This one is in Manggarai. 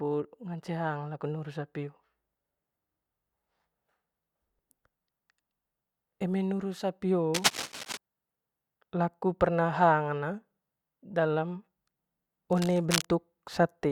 po ngaceng hang laku nuru sapi hoo nuru sapi hoo laku pernah hang one bentuk sate